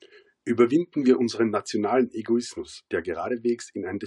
Überwinden wir unseren nationalen Egoismus, der geradewegs in ein